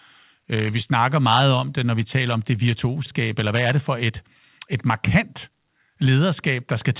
Øh, vi snakker meget om det, når vi taler om det virtuose lederskab, eller hvad er det for et, et markant lederskab, der skal